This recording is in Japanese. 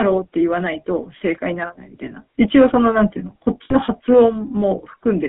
ローって言わないと正解にならないみたいな。一応その、なんていうの、こっちの発音も含んで